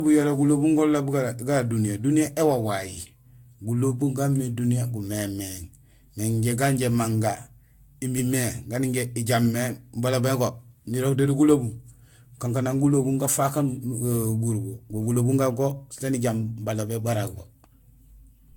yara gulobum gololaal buga duniyee; duniyee éwaway, gulobum gaamé duniyee gumémééŋ; mais nang gan injé Manga imimé; gan injé ijaam mé balobégo nurok déré gulobum kankanang gulobum gafaak aan gurubo. Gulobum ga sén ijaam balobé bara go.